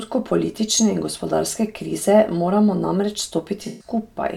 politične in gospodarske krize moramo namreč stopiti skupaj,